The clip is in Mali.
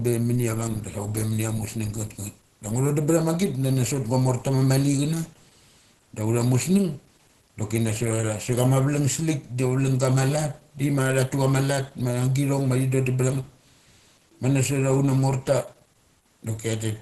sa mami avang. Da sa upe mani amus nung gangeth. kangeth. Da ngu ngu thom na ma git dana sa guamorta ma malicha na. Da utha musung doki na sot atha sa chama valung slik. Ti valuing gama lat da thima thatu ama lat ma gi thong ma thi do dum batha nget. Ma git danasot anua morta. Doki tha let